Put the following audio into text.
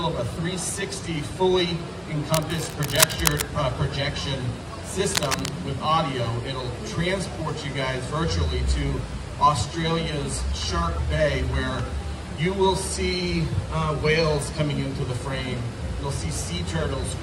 of a 360 fully encompassed projection, uh, projection system with audio. It'll transport you guys virtually to Australia's Shark Bay where you will see uh, whales coming into the frame. You'll see sea turtles,